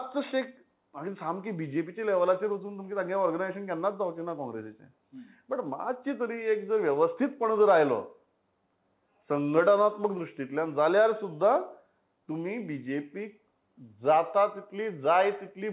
मातशे आणि सामकी पीच्या लेवलाचेर वचून तुमकां सगळे ऑर्गनायझेशन केन्नाच जावचें ना काँग्रेसीचें बट मातशी तरी एक जर व्यवस्थितपण जर आयलो संघटनात्मक दृश्टींतल्यान जाल्यार सुद्दां तुम्ही बीजेपी जाता तितली जाय तितली